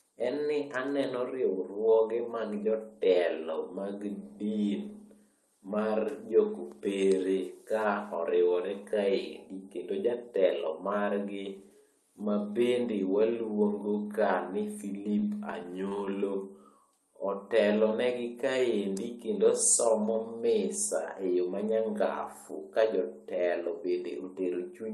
en ni aneno riwruoge mag jotelo mag din mar jo Kopere ka oriwore kaendi. Kendo jatelo margi mabende waluongo ka ni Philip Anyolo, otelonegi kaendi kendo somo misa e yo manyangafu ka jotelo bende otero